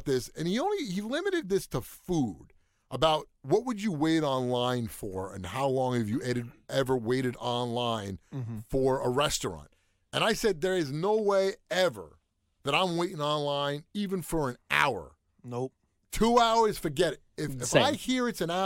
this, and he only he limited this to food about what would you wait online for and how long have you ed- ever waited online mm-hmm. for a restaurant and i said there is no way ever that i'm waiting online even for an hour nope two hours forget it if, if i hear it's an